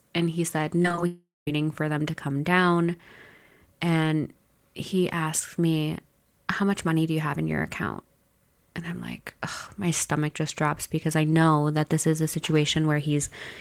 And he said, no, waiting for them to come down. And he asked me, how much money do you have in your account? And I'm like, my stomach just drops because I know that this is a situation where he's